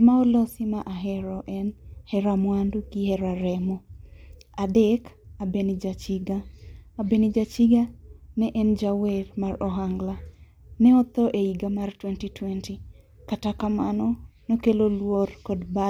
ma olosi ma ahero en 'Hera mwandu gi Hera Remo'. Adek ,Abeni Jachiga. Abeni Jachiga ne en jawer mar ohangla. Ne otho e higa mar twenty twenty, kata kamano, ne kelo luorkod bayo